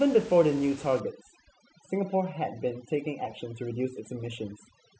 before the new targets Singapore had been taking action to reduce its emissions